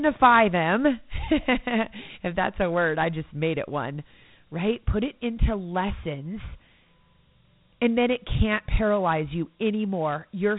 them. if that's a word, I just made it one, right? Put it into lessons and then it can't paralyze you anymore. You're